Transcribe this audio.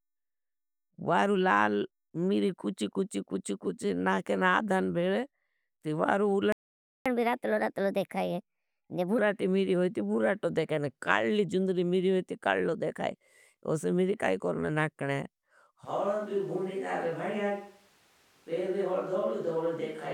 वारू लाल मीरी कुछी कुछी कुछी कुछी नाकेन आदान भेले। ती वारू उलन भी रातलो रातलो देखाये। ने बुराटी मीरी होईती बुराटो देखाये। ने काल्ली जुन्दली मीरी होईती काल्लो देखाये। ओसे मीरी काई कोरने नाकने। हलत भी भून्डी जागे भाई आज भेलनी हल धोड़ी धोड़ी देखाये